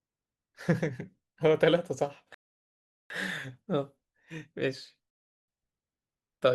هو تلاتة صح اه ماشي